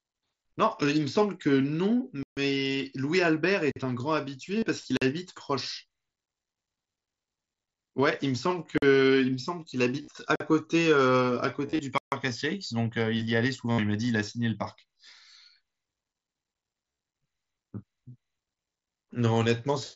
Non, euh, il me semble que non, mais Louis Albert est un grand habitué parce qu'il habite proche. Ouais, il me semble que, il me semble qu'il habite à côté, euh, à côté du parc Astérix, donc euh, il y allait souvent. Il m'a dit, il a signé le parc. Non, honnêtement, c'est